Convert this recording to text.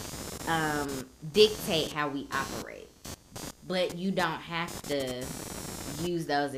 um, dictate how we operate. But you don't have to use those